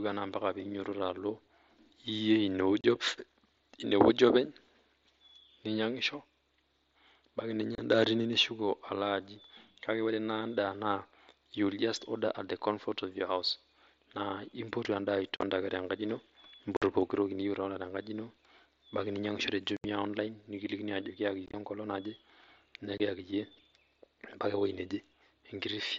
naa mpaka nidumunye alo iyie ineweuji openy ninyangisho, ebaiki ninya endaa teine nishuko alo ajing, kake ore naa enda naa you will just order at the comfort of your house naa ipotu endaa itonita ake te nkaji ino nipotu pok toki niyieu itonita te nkaji ino ebaiki ninyangisho te jumuia online nikilikini ajo kiyaki iyie ekolong naje, nikiyaki iyie mpaka ewueji neje, ekiti